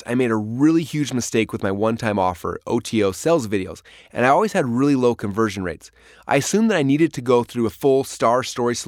I made a really huge mistake with my one time offer, OTO sales videos, and I always had really low conversion rates. I assumed that I needed to go through a full star story